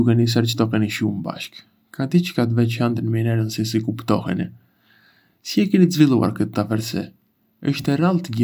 dukeni se argëtoheni shumë bashkë... ka diçka të veçantë në mënyrën se si kuptoheni. Si e keni zhvilluar këtë afërsi? Është e rrallë të